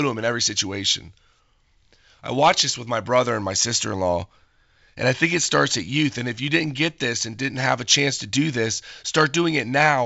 to Him in every situation. I watched this with my brother and my sister in law and I think it starts at youth. And if you didn't get this and didn't have a chance to do this, start doing it now